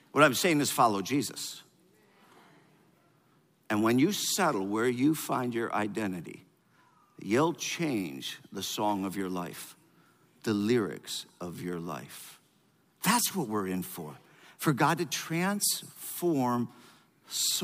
What I'm saying is follow Jesus. And when you settle where you find your identity, you'll change the song of your life, the lyrics of your life. That's what we're in for, for God to transform